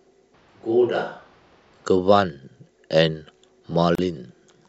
Golda Kevan and Marlene